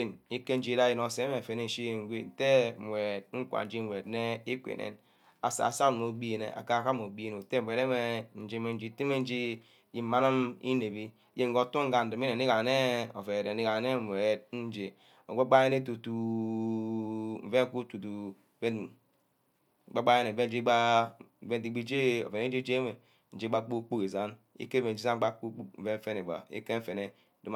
ren, nje ren oseh wor nfene nshi ren, nteh ngwe nkaje ngwed meh ikunen asasanee ubineh, aka-kam ubi neh nje meh je yene mma anim ine bbi, wor ottoh ngami iganne ouen irem neh, iganne igaha nje ubai, bai neh dudu oh nuey ku du-du bene ubai-bai nne ukuba ejebar ah edubu je ouen eje-je enwe-nje bah kpor-kpork isan, ikebe nsane mmeh bah kpork-kpork nuey fene bah, nteh mfene domeh